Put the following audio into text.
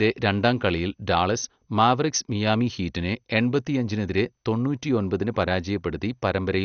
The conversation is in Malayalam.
രണ്ടാം കളിയിൽ ഡാളസ് മാവെറിക്സ് മിയാമി ഹീറ്റിനെ എൺപത്തിയഞ്ചിനെതിരെ തൊണ്ണൂറ്റിയൊമ്പതിന് പരാജയപ്പെടുത്തി പരമ്പരയിൽ